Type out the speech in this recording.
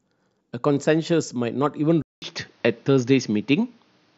a consensus might not even reached at Thursday's meeting